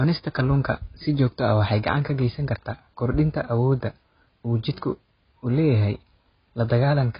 Cunista kalluunka si joogto ah waxay gacan ka geysataa kordhinta awoodda uu jidhku u leeyahay la-dagaallanka